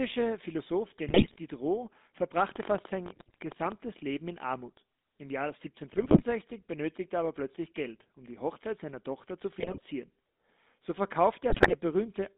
Philosoph Denis Diderot verbrachte fast sein gesamtes Leben in Armut. Im Jahr 1765 benötigte er aber plötzlich Geld, um die Hochzeit seiner Tochter zu finanzieren. So verkaufte er seine berühmte